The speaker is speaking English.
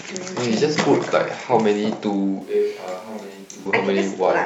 no you just put like how many two eh uh how many two how many